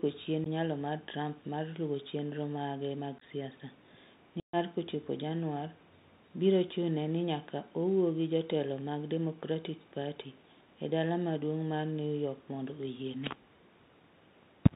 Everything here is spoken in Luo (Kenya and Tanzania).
chien nyalo mar Trump mar luwo chenro mage mag siasa, nimar kochopo Januar, biro chune ni nyaka owuo gi jotelo mag Democratic Party e dala maduong ' mar New York mondo oyiene.